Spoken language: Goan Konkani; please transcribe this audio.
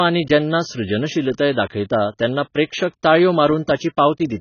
आनी जेन्ना सृजनशीलताय दाखयता तेन्ना प्रेक्षक ताळयो मारून ताची पावती दितात.